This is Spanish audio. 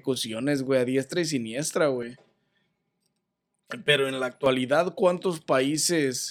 ejecuciones, güey, a diestra y siniestra, güey. Pero en la actualidad, ¿cuántos países